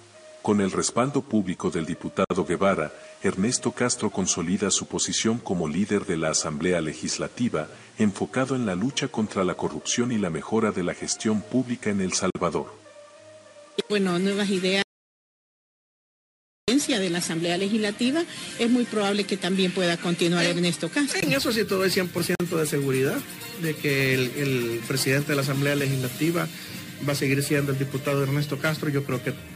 Con el respaldo público del diputado Guevara, Ernesto Castro consolida su posición como líder de la Asamblea Legislativa, enfocado en la lucha contra la corrupción y la mejora de la gestión pública en El Salvador. Bueno, nuevas ideas presidencia de la Asamblea Legislativa. Es muy probable que también pueda continuar Ernesto Castro. En eso sí todo es 100% de seguridad de que el presidente de la Asamblea Legislativa va a seguir siendo el diputado Ernesto Castro. Yo creo que